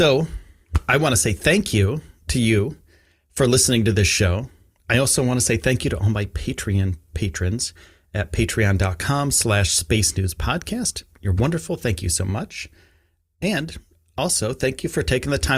So I want to say thank you to you for listening to this show. I also want to say thank you to all my Patreon patrons at patreon.com slash space news podcast. You're wonderful. Thank you so much. And also, thank you for taking the time